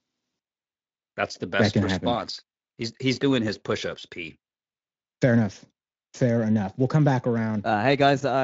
That's the best response. He's he's doing his push-ups, P. Fair enough. Fair enough. We'll come back around. Uh, hey guys, I,